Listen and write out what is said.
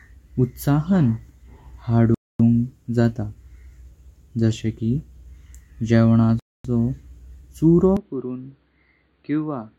उत्साहान हाडुंक जाता। जसे की, जेवाची चुरो करून किवा,